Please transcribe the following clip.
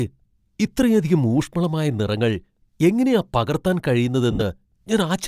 ഇത്രയധികം ഊഷ്മളമായ നിറങ്ങൾ എങ്ങനെയാ പകർത്താൻ കഴിയുന്നതെന്ന് ഞാൻ